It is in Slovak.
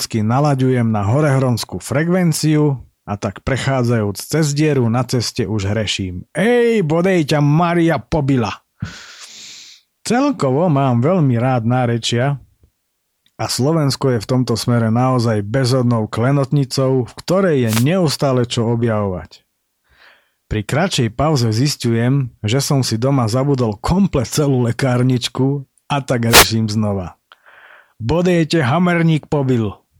nalaďujem na horehronskú frekvenciu, a tak prechádzajúc cez dieru na ceste už hreším. Ej, bodej ťa Maria pobila. Celkovo mám veľmi rád nárečia a Slovensko je v tomto smere naozaj bezhodnou klenotnicou, v ktorej je neustále čo objavovať. Pri kratšej pauze zistujem, že som si doma zabudol komplet celú lekárničku a tak reším znova. Bodejte, hamerník pobil.